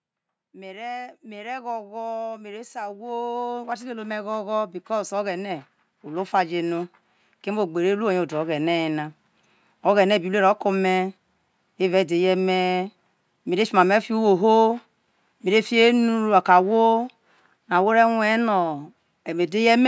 me re mere ghogho me ri se awho wha ti le le ome gho gho because oghene olu o fa jo no keme ogbere eruo oye ho o de oghene yena oghene bi rue ro ko me evao ede eye me me re fi oma me fiho uwo ho mere fie he enu ro ke ahwo no a awho a re rue no ino ede ye me